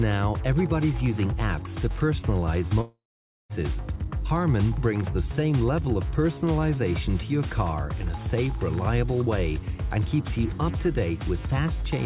now, everybody's using apps to personalize devices. Harman brings the same level of personalization to your car in a safe, reliable way and keeps you up to date with fast